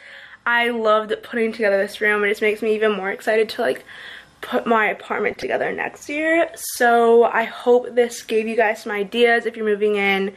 I loved putting together this room. It just makes me even more excited to like put my apartment together next year. So I hope this gave you guys some ideas if you're moving in